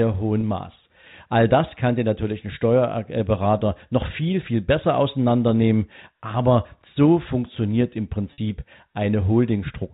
sehr hohen Maß. All das kann dir natürlich ein Steuerberater noch viel, viel besser auseinandernehmen, aber so funktioniert im Prinzip eine Holdingstruktur.